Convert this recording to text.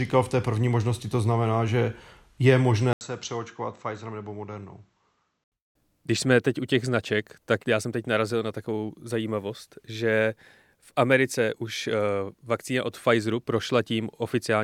říkal v té první možnosti, to znamená, že je možné se přeočkovat Pfizerem nebo Modernou. Když jsme teď u těch značek, tak já jsem teď narazil na takovou zajímavost, že v Americe už uh, vakcína od Pfizeru prošla tím oficiálním